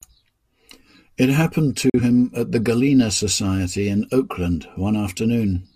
It happened to him at the Gallina Society in Oakland one afternoon.